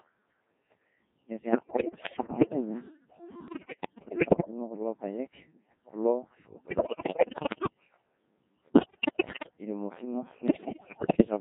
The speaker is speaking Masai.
netii entair shumata enye, neiremokino kulo payek, kulo matunda eiremokino netii nkujit